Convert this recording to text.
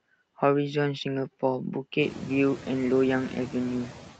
Horizon Singapore Bukit View and Loyang Avenue